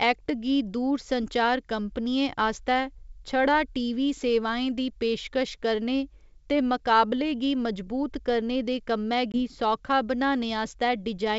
Act गी दूरसंचार कंपनियें आस्तै छड़ा टी.वी. सेवाएं दी पेशकश करने ते मकाबले गी मजबूत करने दे कम्मै गी सौखा बनाने आस्तै डिजाइन